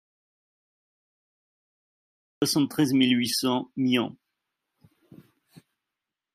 soixante-treize mille huit cents Myans